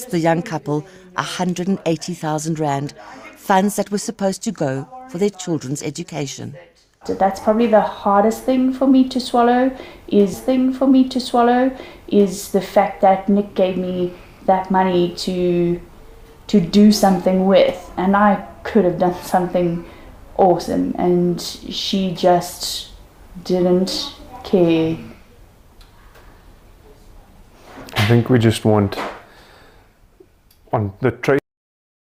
the young couple 180,000 Rand, funds that were supposed to go for their children's education. That's probably the hardest thing for me to swallow is the fact that Nick gave me that money to to do something with and I could have done something awesome and she just didn't care. I think we just want on the Tracy perspective